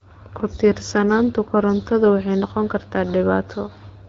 Ku-tiirsanaanta korontadu waxay noqon kartaa dhibaato.